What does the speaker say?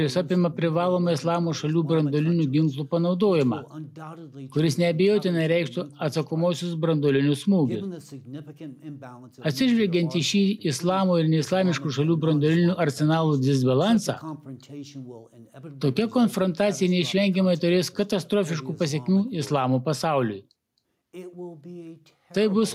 apima privalomą islamo šalių brandolinių ginklų panaudojimą, kuris neabejotinai reikštų atsakomosius brandolinius smūgius. Atsižvelgiant į šį islamo ir neislamiškų šalių brandolinių arsenalų disbalansą, tokia konfrontacija neišvengiamai turės katastrofiškų pasiekmių islamo pasauliui. Tai bus